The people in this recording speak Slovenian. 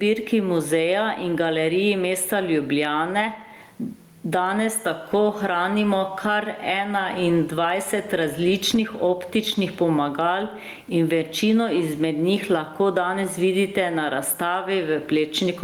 zbirki Muzeja in galerij mesta Ljubljane danes tako hranimo kar enaindvajset različnih optičnih pomagal in večino izmed njih lahko danes vidite na razstavi v Plečnikovi